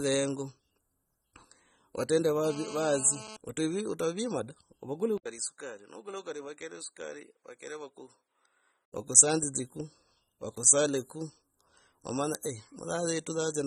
hengo, vatende vaui, vadzi otu, otavimba da. Ovaguleko gali sukari, nogulako gali vakere esukari, vakere ku, vakusindidzeko, vakusalego vamanya eeh, musaza wetu adzin